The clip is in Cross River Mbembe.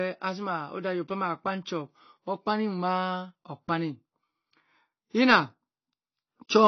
beh dima odey ayo azima han chow okpani umah okpang yinah chow